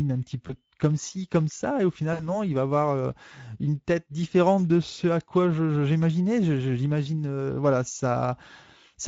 un petit peu comme ci, comme ça Et au final, il va avoir euh, une tête différente de ce à quoi j'imaginais. J'imagine, euh, voilà, ça, ça